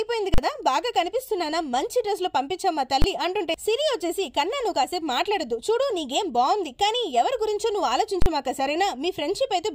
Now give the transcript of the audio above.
పెరిగిపోయింది కదా బాగా కనిపిస్తున్నానా మంచి డ్రెస్లో పంపించమ్మా తల్లి అంటుంటే సిరి వచ్చేసి కన్నా నువ్వు కాసేపు మాట్లాడద్దు చూడు నీ గేమ్ బాగుంది కానీ ఎవరి గురించో నువ్వు ఆలోచించమాక సరేనా మీ ఫ్రెండ్షిప్ అయితే